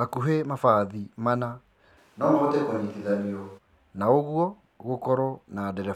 Hahuhi mabathi mana no mahote kũnyitithanio na ũguo gũkorwo na dereba